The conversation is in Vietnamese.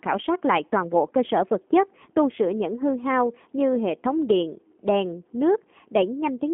khảo sát lại toàn bộ cơ sở vật chất, tu sửa những hư hao như hệ thống điện, đèn, nước, đẩy nhanh tiến